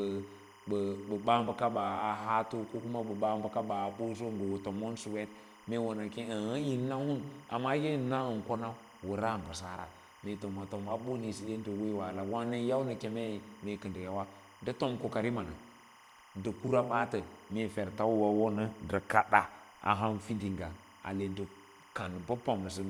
baakabakab a haato ko kuma ba baa baka ba a boson ga hoo tomon suwet mee won a kem aa yin na. amma ye yinna an kon au warara basaara mee tomsa tom daa wee wahala wa nan yau na kemei nda tom kokari mana nda kura baata mee fer tauwo wa wona nda kada aham fisingy ale nda kan ba pamsa